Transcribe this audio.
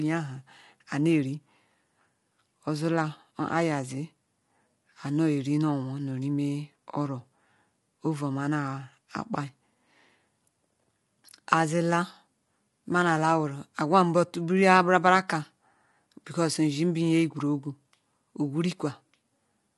yarha aneri ozila oyezi aneri no wor nu Rime oro ouu oma nakpai azi agwa ma na lanu agwa bu otubiri ibiriaka because izim bunye igwurogwu ogwirikwa